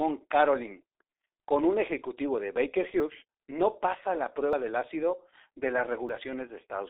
Ramón Carolyn con un ejecutivo de Baker Hughes no pasa la prueba del ácido de las regulaciones de Estados